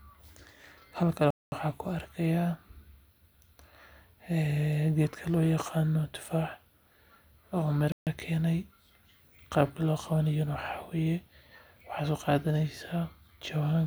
Halkan waxaan ku arki haaya geedka loo yaqaano tufaax oo mira keenay qabka loo guro waxaa waye waxaad soo qadeysa jawaan